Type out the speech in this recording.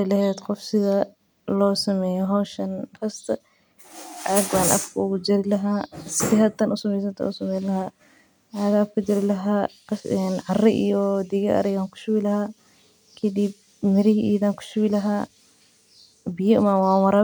lehed si lo baro hoshan cag ayan afka kajari laha cara iyo diga ari ayan kushubi laha kadib mir ayan kurdhi laha kadib wan warabini